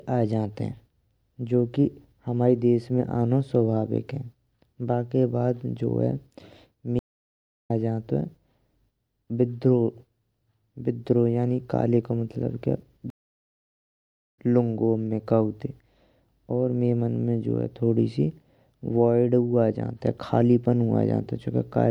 आए जंतु जो कि ह्माय देश में आनु स्वाभाविक है। बाके बाद जो है मइये आए जांतुए विद्रोह गानी काले को मतलब के अब में लुंगो काटे और मइये मन में थोड़ी सी वीडीयु आए जांतुए। खालीपनू आए जांतुए चूंके